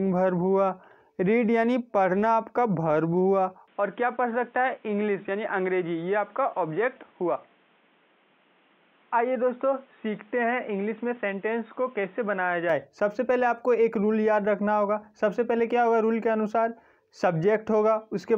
verb हुआ read यानी पढ़ना आपका भर्ब हुआ और क्या पढ़ सकता है इंग्लिश यानी अंग्रेजी ये आपका ऑब्जेक्ट हुआ आइए दोस्तों सीखते हैं इंग्लिश में सेंटेंस को कैसे बनाया जाए सबसे पहले आपको एक रूल याद रखना होगा सबसे पहले क्या होगा रूल के अनुसार सब्जेक्ट होगा उसके